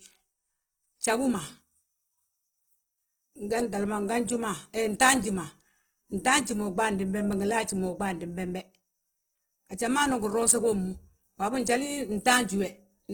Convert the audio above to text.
gjabu ma, ngi wentele ma nganju, ntaaji ma, ntaanji ma uɓaandi bembe, ngi laaji ma uɓaandi bembe. A jamano ginroose gommu, waabo njali ntaanji we,